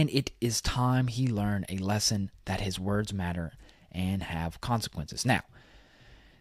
it is time he learned a lesson that his words matter and have consequences. Now,